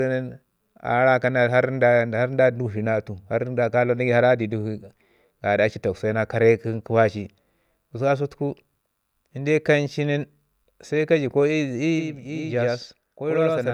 gərin har nda dii dukshi na atu gaɗa a ci a takwse na kare waci. Gususku kasau in kancu nin sai ka cu i Jos san nin